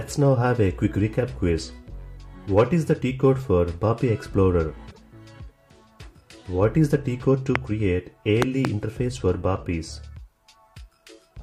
Let's now have a quick recap quiz what is the T code for BAPI Explorer? What is the T code to create ALE interface for BAPIs?